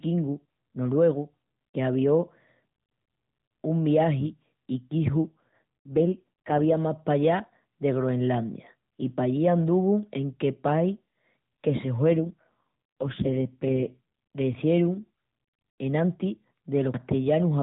vikingu noruegu qu'avió un viagi i quixu vel qu'avía más pallá de Groenlandia i pallí anduvun enque pahi que se huerun o se desparecierun enantis delos castillanus